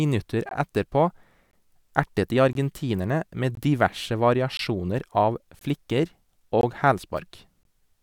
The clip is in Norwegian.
minutter etterpå ertet de argentinerne med diverse variasjoner av flikker og hælspark.